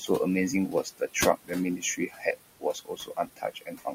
amazing was the truck the ministry had was also untouched and